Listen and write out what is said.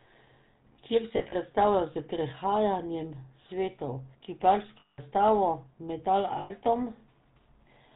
Kjer se predstavlja s Prehajanjem svetov, kiparsko razstavo, metal artom.